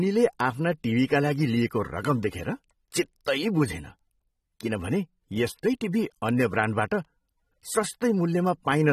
आफ्ना टिभीका लागि लिएको रकम देखेर चित्तै बुझेन किनभने यस्तै टिभी अन्य ब्रान्डबाट सस्तै मूल्यमा पाइन